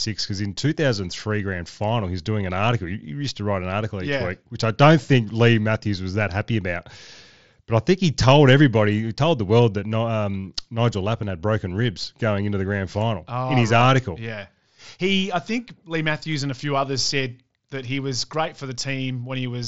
because in 2003 Grand Final, he's doing an article. He used to write an article each yeah. week, which I don't think Leigh Matthews was that happy about. But I think he told everybody, he told the world that um, Nigel Lappin had broken ribs going into the Grand Final oh, in his ah, right. article. Yeah, he. I think Leigh Matthews and a few others said that he was great for the team when he was